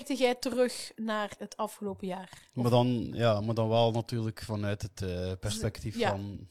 kijkt jij terug naar het afgelopen jaar? Maar dan, ja, maar dan wel natuurlijk vanuit het eh, perspectief van